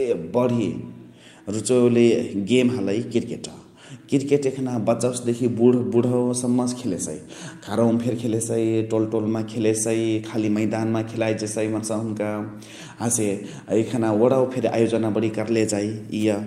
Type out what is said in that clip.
बण्ही रुचोले गेम हलाई क्रीकेट । क्रीकेट एखाने बचवसे देखी बुण्ह बुण्हावा सम्म से खेलेसही । घरवम फेरी खेलेसही टोल टोल मा खेलेसै । खाली मैदान मा खेलाए जेसै मन्सावा हुनुका । हसे एखान वणवा फेरी आयोजना बणिय कर्ले जाइ इअ